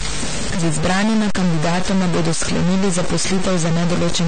Z izbranima kandidatoma bodo sklenili zaposlitev za nedoločen